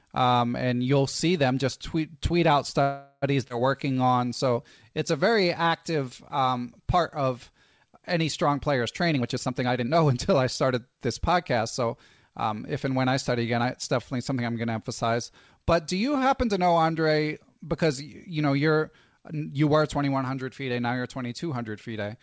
um, and you'll see them just tweet tweet out studies they're working on. So it's a very active um, part of any strong players training, which is something I didn't know until I started this podcast. So um, if and when I study again, I, it's definitely something I'm going to emphasize. But do you happen to know Andre? Because you know you're you were 2100 FIDE now you're 2200 FIDE